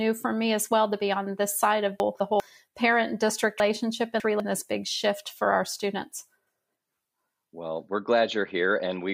new for me as well to be on this side of the whole parent district relationship and this big shift for our students. Well, we're glad you're here and we